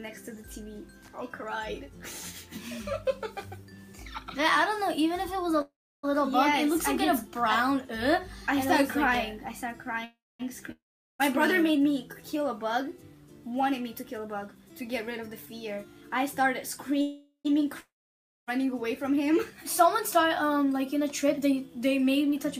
next to the TV. I cried. I don't know. Even if it was a little bug, yes, it looks like a brown. I, uh, I started crying. Like I started crying, screaming. screamed. brother made me kill a bug. Wanted me to kill a bug to get rid of the fear. I started screaming, crying. running away from him. Someone started, um, like in a trip, they they made me touch a